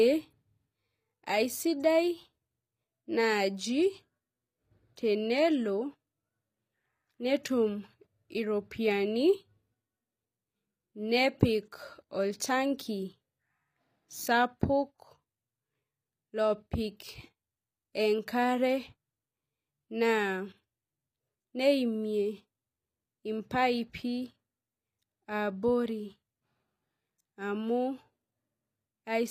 aisidai naji tenelo netum iropiyiani nepik oltanki sapuk lopik enkare naa neimie impaipi abori amu aisidai.